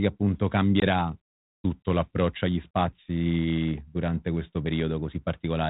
che appunto cambierà tutto l'approccio agli spazi durante questo periodo così particolare